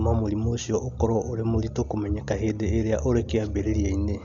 mũrimũ ũcio ũkorũo ũrĩ mũritũ kũmenyeka hĩndĩ ĩrĩa ũrĩ kĩambĩrĩria-inĩ.